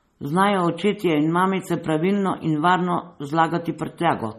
Znajo očetje in mamice pravilno in varno zlagati prtljago?